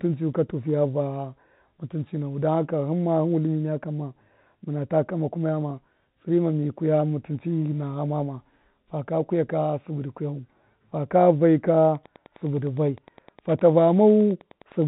mutunchiyu ka to fiya va mutunchi nahu don haka hamma hṫn wulṫmi niya kamma tsṫ rṫma mi kuya mutunchi na ghamene faka vai ka sṫbṫ dṫ vai fala vamau sṫbṫ